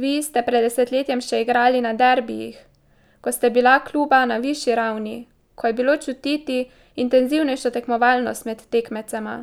Vi ste pred desetletjem še igrali na derbijih, ko sta bila kluba na višji ravni, ko je bilo čutiti intenzivnejšo tekmovalnost med tekmecema